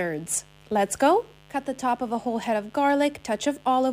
thirds. Let's go. Cut the top of a whole head of garlic, touch of olive